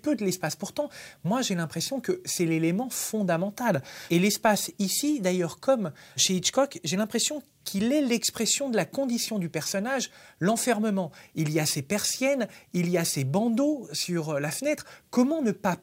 peu de l'espace. Pourtant, moi j'ai l'impression que c'est l'élément fondamental. Et l'espace ici, d'ailleurs comme chez Hitchcock, j'ai l'impression qu'il est l'expression de la condition du personnage, l'enfermement. Il y a ces persiennes, il y a ses bandeaux sur la fenêtre. Comment ne pas